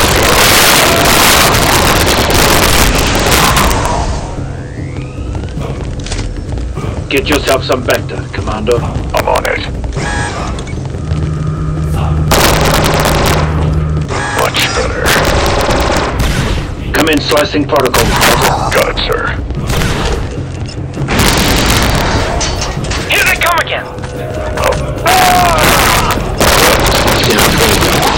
Get yourself some bacta, Commander. I'm on it. Much better. Commence slicing protocols, Delta. Got it, sir. Here they come again! Oh. Ah! Get up there, Delta.